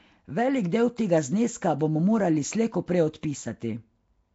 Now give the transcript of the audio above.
Velik del tega zneska bomo morali slej ko prej odpisati.